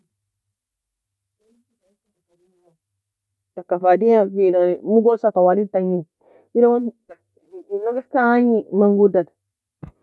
taka fa diafina mogosa tawalig tagnina, wida gon inog eska agni manodan.